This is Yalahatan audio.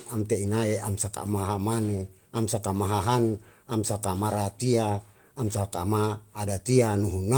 am te'i inae am saka ama hamanu am saka ma hahan am saka mara tia am saka ma adatia nuhuna